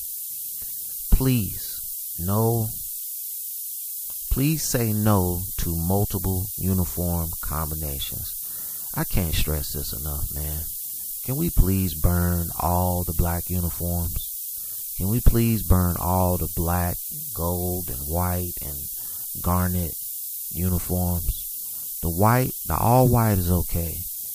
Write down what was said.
Please, no Please say no to multiple uniform combinations. I can't stress this enough, man. Can we please burn all the black uniforms? Can we please burn all the black, gold, and white and garnet uniforms? The white, the all white is okay.